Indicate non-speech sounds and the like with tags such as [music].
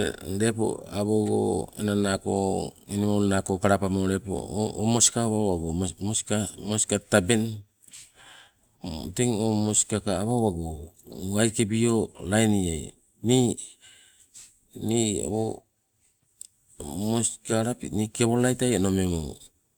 lepo awogo enang naako enimol naako lepo kalapamo moska, moska tabeng. Teng o moska ka awa owago waikebio lainieai, nii [hesitation] o moska lapi kewalolangtai onomemu,